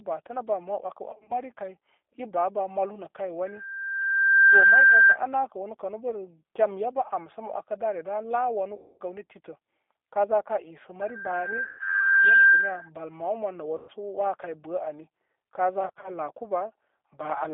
batənə baa am ma 'wakə 'wan mari kay i babar baa malu nə' gbani kay wani, to may kay kə' aa naa kə' wanu kanu bərə kem yabə am sə mə 'wakə da ryə da laa wanu gawni titə ka za ka sə mari baa re. Ryə nə' kə' niya? Bal maw man nə' wanu sə waa kay bə ani. Ka za ka laaku baa, baa aa